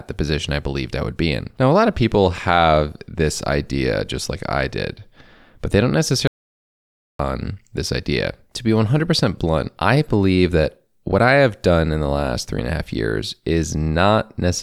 the position I believed I would be in. Now, a lot of people have this idea, just like I did but they don't necessarily on this idea. To be 100% blunt, I believe that what I have done in the last three and a half years is not